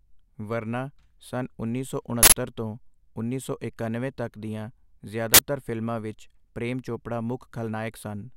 ਵਰਨਾ, ਸੰਨ ਉੱਨੀ ਸੌ ਉਣੱਤਰ ਤੋਂ ਉੱਨੀ ਸੌ ਇਕੱਨਵੇਂ ਤੱਕ ਦੀਆਂ ਜ਼ਿਆਦਾਤਰ ਫ਼ਿਲਮਾਂ ਵਿੱਚ ਪ੍ਰੇਮ ਚੋਪੜਾ ਮੁੱਖ ਖਲਨਾਇਕ ਸਨ।